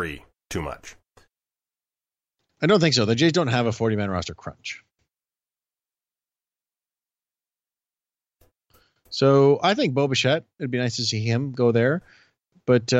three too much. I don't think so. The Jays don't have a forty man roster crunch. So I think Bo Bichette, it'd be nice to see him go there. But